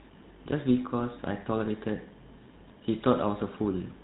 just because I tolerated he thought I was A fool